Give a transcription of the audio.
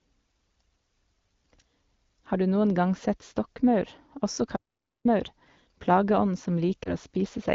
Har du noen gang sett stokkmaur , også hestemaur, plageånden som liker å spise